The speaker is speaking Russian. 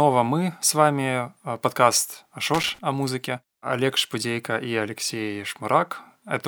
Снова мы с вами, э, подкаст «Ашош» о музыке. Олег Шпудейко и Алексей Шмурак. Это